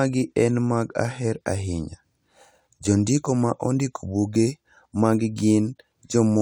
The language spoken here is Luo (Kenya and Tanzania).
magi en mag aher ahinya. Jondiko ma ondiki buge magi gin jomoko